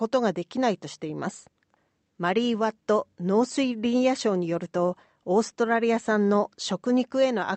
ことができないとしています。マリー・ワット農水林野省によると、オーストラリア産の食肉へのア